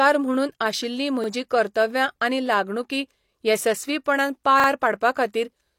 म्हुणून आशिल्लीं म्हजीं कर्तव्यां आनी लागणुकी येसस्वीपणान पार पाडपाखातीर